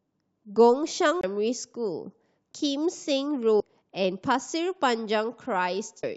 Gongshang Primary School Kim Seng Road and Pasir Panjang Christ Church